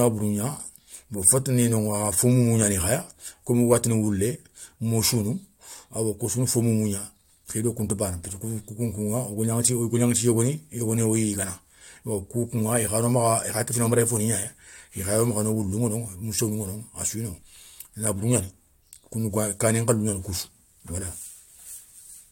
na bourou gna. Bon fotanani noŋa fo moumou gnani khaya, kom wogatini woulé, moussounou, awa koussouna fo moumou gna khido kounta bana, parceki kou kounkouŋa, woy golgnaŋa ti yogoni, yogoni woyigana. Bon koukouŋa i kha kéfini wo méré foni gnaya, i kha yo makha no, woulou ŋano, moussounou ŋano, assouya noŋa, nabourou gnani, kani nkhalou gnani koussou wala.